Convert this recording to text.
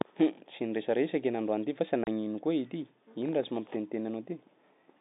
Huh! tsy niresaresaky iha nandroany ty fa asa nagnino koa ity? Ino raha tsy mampiteniteny anao ty?